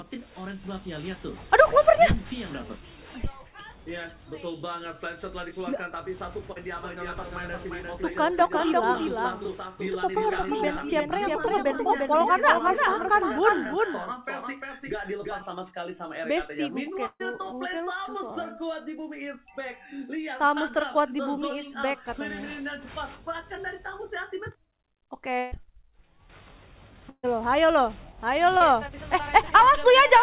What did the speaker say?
dapetin orange buffnya lihat tuh. Aduh, clovernya. yang dapat. Yes, betul banget. Slapshot telah dikeluarkan, tapi satu poin diamankan oleh pemain dari tim Evil Tuh kan udah aku satu bilang. Untuk satu di Itu kenapa harus di ban setiap rank? Aku tuh nge ban Popol karena meresahkan, Bun. Seorang versi gak dilepas sama sekali sama Eric Besti katanya. Meanwhile, dia top lane Tamus terkuat di bumi is back. Lihat, Tamus terkuat di bumi is back katanya. Bahkan dari Tamus ya, Oke. Ayo lo, ayo lo. Ayo lo. Iya, eh, eh, awas lu ya jauh